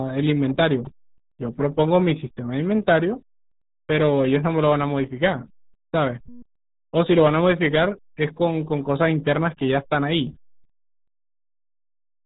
el inventario, yo propongo mi sistema de inventario pero ellos no me lo van a modificar, ¿sabes? O si lo van a modificar es con, con cosas internas que ya están ahí,